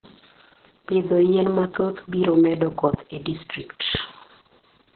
Pitho yien mathoth biro medo koth e distrikt.